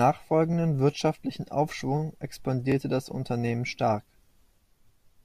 nachfolgenden wirtschaftlichen Aufschwung expandierte das Unternehmen stark.